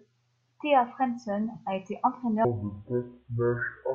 Thea Frenssen a été entraîneur de patinage